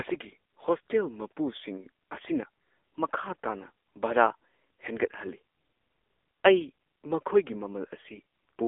ꯃꯁꯤꯒꯤ ꯍꯣꯁꯇꯦꯜ ꯃꯄꯨꯁꯤꯡ ꯑꯁꯤꯅ ꯃꯈꯥ ꯇꯥꯅ ꯚꯔꯥ ꯍꯦꯟꯒꯠꯍꯜꯂꯤ, ꯑꯩ ꯃꯈꯣꯏꯒꯤ ꯃꯃꯜ ꯑꯁꯤ